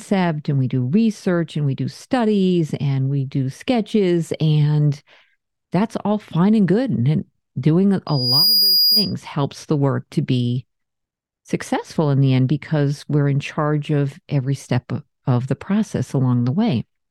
and we do research and we do studies and we do sketches. And that's all fine and good. And doing a lot of those things helps the work to be successful in the end because we're in charge of every step of, the process along the way.